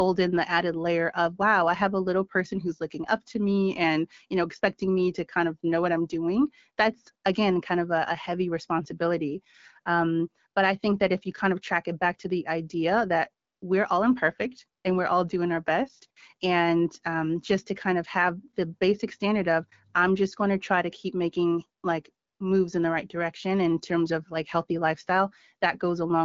fold in the added layer of, wow, I have a little person who's looking up to me and, you know, expecting me to kind of know what I'm doing. That's, again, kind of a, a heavy responsibility. Um, but I think that if you kind of track it back to the idea that we're all imperfect and we're all doing our best. And um, just to kind of have the basic standard of, I'm just going to try to keep making like moves in the right direction in terms of like healthy lifestyle that goes a long